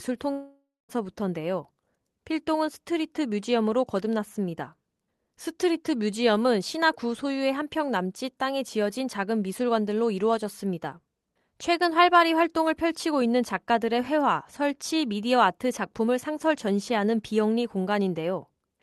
예술통이 생기면서부터인데요. 필동은 스트리트 뮤지엄으로 거듭났습니다. 스트리트 뮤지엄은 신화구 소유의 한평 남짓 땅에 지어진 작은 미술관들로 이루어졌습니다. 최근 활발히 활동을 펼치고 있는 작가들의 회화, 설치, 미디어 아트 작품을 상설 전시하는 비영리 공간인데요.